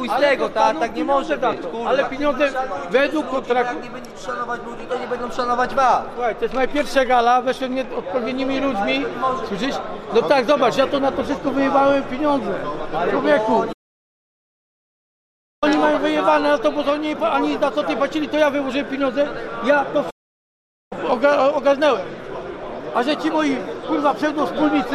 z tego, ta, tak nie może być, kurwa. Ale pieniądze według kontraktu... Jak nie będziecie szanować ludzi, to nie będą szanować was. Słuchaj, to jest pierwsza gala, weszłem nie odpowiednimi ludźmi, słyszysz? No tak, zobacz, ja to na to wszystko wyjebałem pieniądze, człowieku. oni mają tak, wyjewane na to, bo to oni ani za co ty płacili, to ja wyłożyłem pieniądze, ja to ogarnęłem a że ci moi kurwa przedno wspólnicy